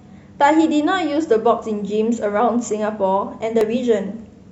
but he did not use to box in gyms around Singapore and the region